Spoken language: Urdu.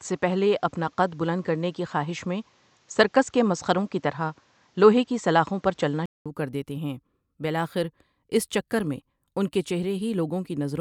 سے پہلے اپنا قد بلند کرنے کی خواہش میں سرکس کے مسخروں کی طرح لوہے کی سلاخوں پر چلنا شروع کر دیتے ہیں بالآخر اس چکر میں ان کے چہرے ہی لوگوں کی نظروں